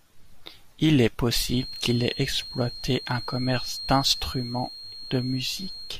Il est possible qu'il ait exploité un commerce d'instruments de musique.